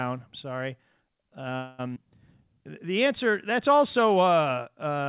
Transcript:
I'm sorry. Um, the answer that's also uh,